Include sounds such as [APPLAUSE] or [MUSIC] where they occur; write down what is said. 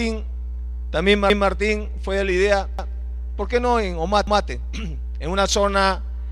también Martín fue de la idea, ¿por qué no en Omate? [CLEARS THROAT] En una zona